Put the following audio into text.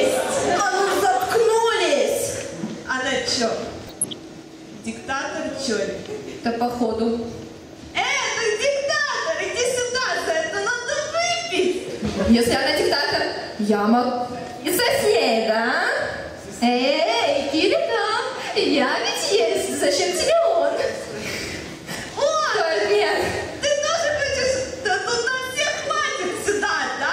А ну заткнулись! Она а чё? Диктатор чё ли? Да походу. Эй, ты ну диктатор! Иди сюда, за это надо выпить! Если она диктатор, я могу... И сосед, а? Эй, Кирита, я ведь есть, зачем тебе